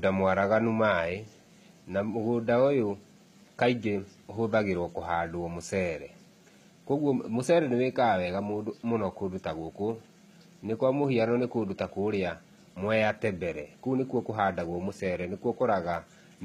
mwaraganu maĩ, na mũgũnda ũyũ kaingĩ ũhũthagĩrwo kũhandwo mũcere. Kũguo mũcere nĩ wĩkaga wega mũndũ mũno kũndũ ta gũkũ, nĩ kwa mũhiano nĩ kũndũ ta kũũrĩ Mwea Tembere. Kũu nĩ kuo kũhandagwo mũcere. Nĩ kuo ũkoraga